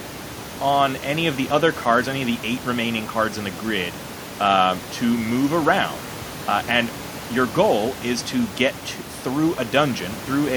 on any of the other cards, any of the eight remaining cards in the grid, uh, to move around. Uh, and your goal is to get through a dungeon, through